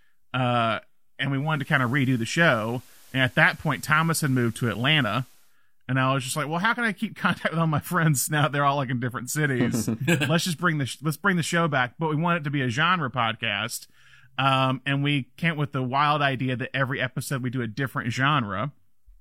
uh, and we wanted to kind of redo the show. And at that point, Thomas had moved to Atlanta, and I was just like, well, how can I keep contact with all my friends now they're all like in different cities? let's just bring the sh- let's bring the show back, but we want it to be a genre podcast. Um, and we came with the wild idea that every episode we do a different genre,